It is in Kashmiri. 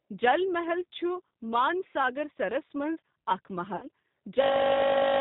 جل محل چھ مان ساگر سَرَس مَنٛز اَکھ مَحل جَل